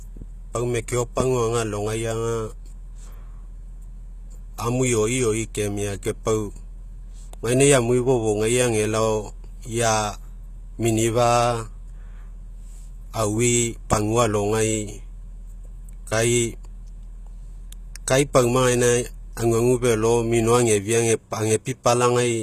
Pau mekeo paguaga alogai aga, amu ioioi kemia, ke pau egaina amui fofougai agelao ia minifa'a aui, pagua alogai kai, kai pauma gaina, aguagu velo mino ageafia age pipalagi